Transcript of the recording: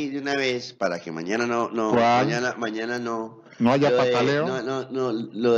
de una vez para que mañana no, no, mañana, mañana no. No haya pataleo. no, no, no, lo